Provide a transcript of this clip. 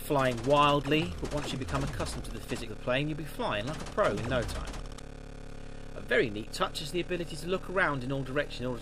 flying wildly, but once you become accustomed to the physics the plane, you'll be flying like a pro in no time. A very neat touch is the ability to look around in all directions in order